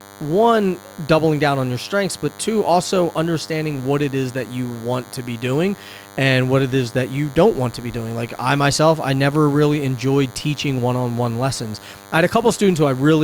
one doubling down on your strengths but two also understanding what it is that you want to be doing and what it is that you don't want to be doing like i myself i never really enjoyed teaching one-on-one lessons i had a couple students who i really